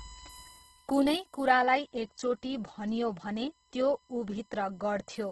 कुनै कुरालाई एकचोटि भनियो भने त्यो ऊभित्र गढ्थ्यो!